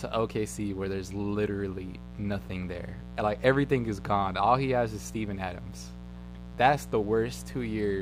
to OKC where there's literally nothing there. Like everything is gone. All he has is Steven Adams. That's the worst two years.